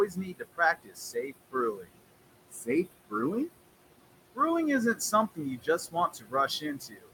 need to practice safe brewing. Safe brewing? Brewing isn't something you just want to rush into.